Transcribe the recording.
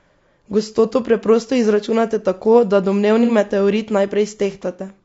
Gostoto preprosto izračunate tako, da domnevni meteorit najprej stehtate.